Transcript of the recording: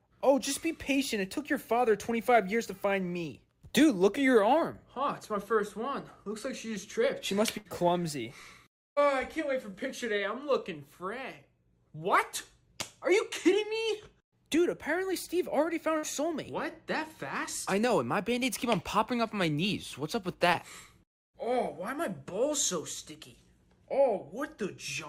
Oh, just be patient. It took your father 25 years to find me. Dude, look at your arm. Huh, it's my first one. Looks like she just tripped. She must be clumsy. Oh, I can't wait for picture day. I'm looking fresh. What? Are you kidding me? Dude, apparently Steve already found his soulmate. What? That fast? I know, and my band-aids keep on popping up on my knees. What's up with that? Oh, why are my balls so sticky? Oh, what the John?